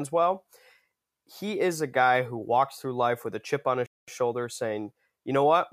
Planswell. He is a guy who walks through life with a chip on his shoulder, saying, "You know what?